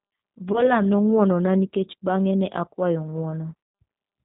Voller nong'wonona nikech bang'e ne akwayo ng'wono.